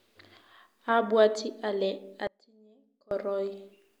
abwatii ale koroi.